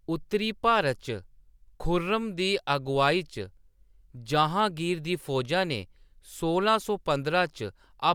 उत्तरी भारत च, खुर्रम दी अगुआई च जहांगीर दी फौजा ने सोलां सौ पंदरां च